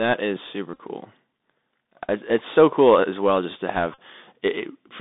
That is super cool. It's, so cool as well, just to have it, for